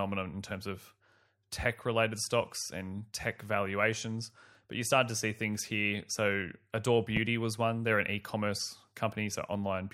phenomenon in terms of tech related stocks and tech valuations. But you started to see things here. So Adore Beauty was one. They're an e-commerce company, so online